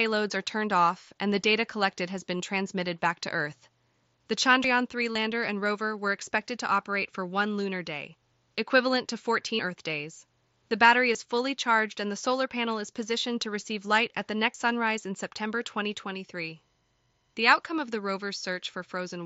payloads are turned off and the data collected has been transmitted back to Earth. The Chandrayaan 3 lander and rover were expected to operate for one lunar day, equivalent to 14 Earth days. The battery is fully charged and the solar panel is positioned to receive light at the next sunrise in September 2023. The outcome of the rover's search for frozen